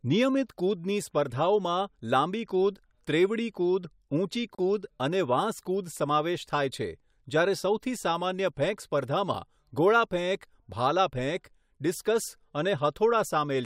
નિયમિત કુદની સ્પર્ધાઓમાં લાંબી કુદ, ત્રેવડી કુદ, ઉંચી કુદ અને વાંસ કુદ સમાવેશ થાય છે, જ્યારે સૌથી સામાન્ય ફેંક સ્પર્ધામાં ગોળા ફેંક, ભાલા ફેંક, ડિસ્કસ અને હથોડા સામેલ